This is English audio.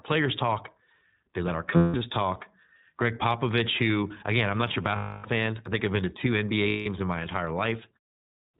players talk. They let our coaches talk. Gregg Popovich, who, again, I'm not your basketball fan. I think I've been to two NBA games in my entire life.